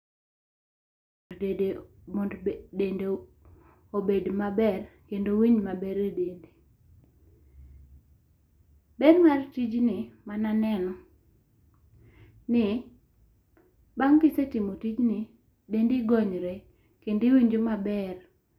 mondo dende obed ma ber kendo owinj ma ber e dende. Ber mar tijno ma ne aneno ni bang' ki isetimo tijni dendi gonyre kendo iwinjo ma ber